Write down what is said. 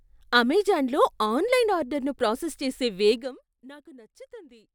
అమెజాన్లో ఆన్లైన్ ఆర్డర్ను ప్రాసెస్ చేసే వేగం నాకు నచ్చుతుంది.